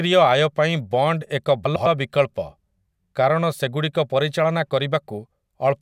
ଆୟ ପାଇଁ ବଣ୍ଡ୍ ଏକ ଭଲ ବିକଳ୍ପ କାରଣ ସେଗୁଡ଼ିକ ପରିଚାଳନା କରିବାକୁ ଅଳ୍ପ